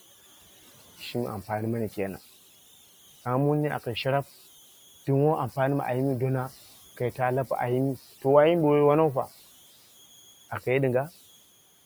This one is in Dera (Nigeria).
shimi ampani mani kenan amma muni aka sharap dɨm womu ampanii donna kai lab ayimi to ayimi bo woi waanau fa, aka ye dɨnga,